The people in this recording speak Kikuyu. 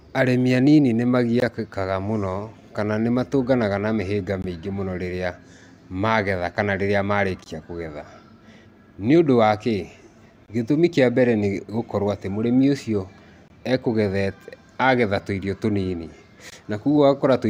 Arĩmĩ anini nĩmagiagĩkaga mũno, kana nĩ matũnganaga na mĩhĩnga mĩingĩ mũno rĩrĩa magetha kana rĩrĩa marĩkia kũgetha. Nĩũndũ wa kĩ? Gĩtũmi kĩambere nĩgũkorwo atĩ mũrĩmi ũcio ekũgethete agetha tũirio tũnini na koguo ogakora